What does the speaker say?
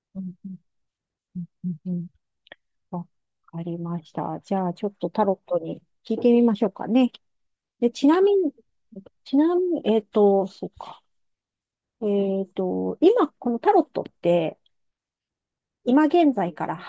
うんうんうんうんうんわかりました。じゃあ、ちょっとタロットに聞いてみましょうかね。で、ちなみに、ちなみに、えっと、そうか。えっと、今、このタロットって、今現在から